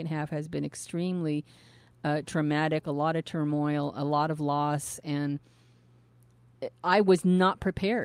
half has been extremely uh, traumatic, a lot of turmoil, a lot of loss, and I was not prepared.